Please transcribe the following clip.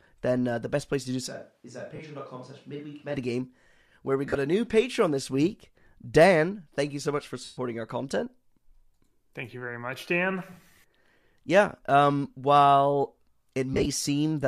then uh, the best place to do so is at patreon.com slash midweek metagame, where we got a new Patreon this week. Dan, thank you so much for supporting our content. Thank you very much, Dan. Yeah. Um, while it may seem